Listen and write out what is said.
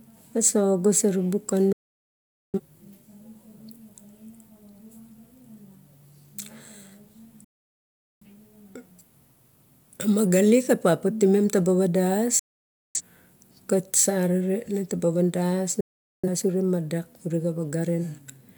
esa ogos e rubuk kano. Magalik e papa timen taba vadas ka sarere ta ba vadas ure madak ure ka vaga ren